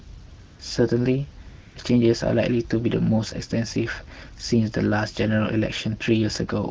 certainly the changes are likely to be the most extensive since the last General Election three years ago